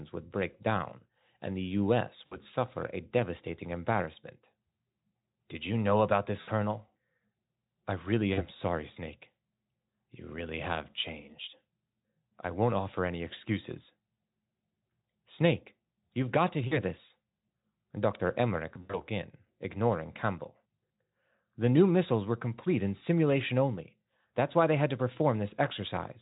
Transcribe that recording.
would break down, and the US would suffer a devastating embarrassment. Did you know about this, Colonel? I really sorry, Snake. You really have changed. I won't offer any excuses, Snake, you've got to hear this. Dr. Emmerich broke in, ignoring Campbell. The new missiles were complete in simulation only. That's why they had to perform this exercise,